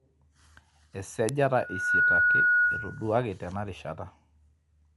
esajata e eisiet ake etoduaki tena rishata